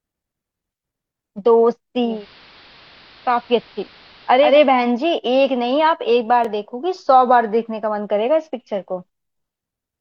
दोस्ती काफी अच्छी अरे बहन जी एक नहीं आप एक बार देखोगी सौ बार देखने का मन करेगा इस पिक्चर को